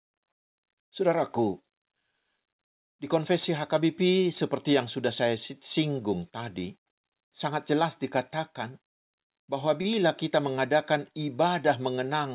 Saudaraku, di konfesi HKBP seperti yang sudah saya singgung tadi, sangat jelas dikatakan bahwa bila kita mengadakan ibadah mengenang